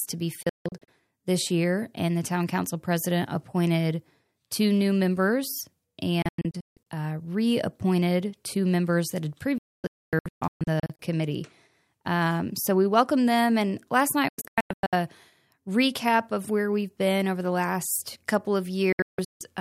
to be filled this year, and the town council president appointed two new members and uh, reappointed two members that had previously served on the committee. Um, so we welcomed them, and last night was kind of a recap of where we've been over the last couple of years.